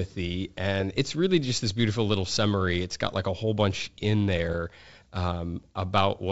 Timothy, and it's really just this beautiful little summary. It's got like a whole bunch in there um, about